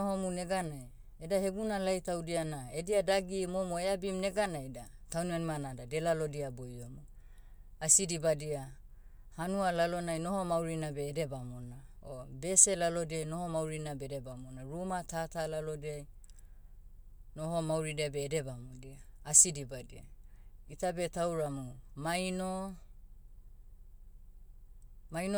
Tanohomu neganai, eda hegunalai taudia na edia dagi momo eabim neganai da, taunimanima nada delalodia boiomu. Asi dibadia, hanua lalonai noho maurina beh ede bamona. O bese lalonai noho maurina bedebamona ruma tata lalodiai, noho mauridia beh ede bamodia. Asi dibadia. Itabe tauramu, maino- maino